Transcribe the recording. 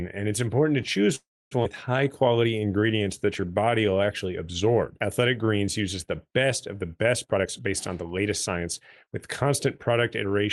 and it's important to choose one with high quality ingredients that your body will actually absorb. Athletic Greens uses the best of the best products based on the latest science with constant product iterations